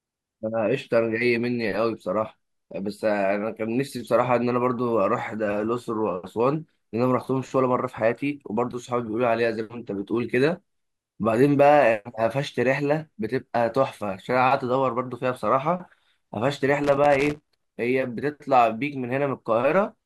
أنا قشطة جاي مني قوي بصراحة بس أنا كان نفسي بصراحة إن أنا برضو أروح ده الأقصر وأسوان لأن أنا مرحتهمش ولا مرة في حياتي وبرضو صحابي بيقولوا عليها زي ما أنت بتقول كده وبعدين بقى قفشت رحلة بتبقى تحفة عشان أنا قعدت أدور برضو فيها بصراحة قفشت رحلة بقى إيه هي بتطلع بيك من هنا من القاهرة